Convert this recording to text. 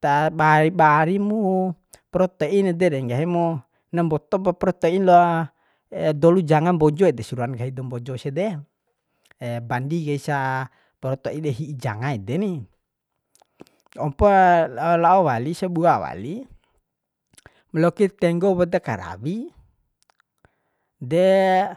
ta bai bari mu porotein ede re nggahimu na mbotopa protein dolu janga mbojo ede si ruan nggahi dou mbojo ede de bandi kaisa porotein dei hi'i janga ede ni ompo na lalao wali sabua wali malokir tenggo poda karawi de